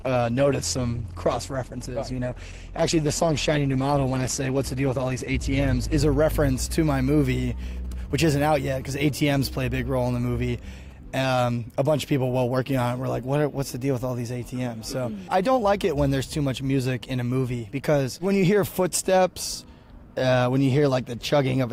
uh, notice some cross references. You know, actually the song "Shiny New Model" when I say "What's the deal with all these ATMs" is a reference to my movie, which isn't out yet because ATMs play a big role in the movie. Um, a bunch of people while working on it were like, what are, what's the deal with all these ATMs? So mm-hmm. I don't like it when there's too much music in a movie because when you hear footsteps, uh, when you hear like the chugging of a